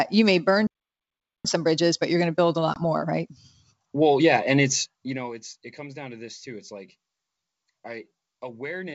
you may burn some bridges, but you're going to build a lot more, right? Well, yeah. And it's, you know, it's, it comes down to this too. It's like, I, awareness